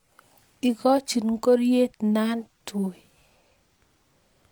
ikochi ngoriet natui